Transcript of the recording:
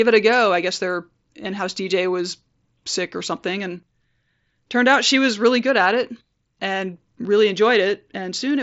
give it a go. I guess their in house DJ was sick or something, and turned out she was really good at it and really enjoyed it. And soon it